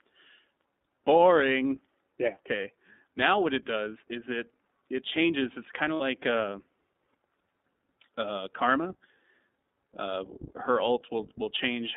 Boring. Yeah. Okay. Now what it does is it it changes. It's kind like uh, uh, karma. Uh, her ult will will change